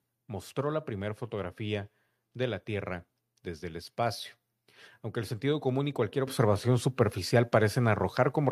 mostró la primera fotografía de la Tierra desde el espacio. Aunque el sentido común y cualquier observación superficial parecen arrojar como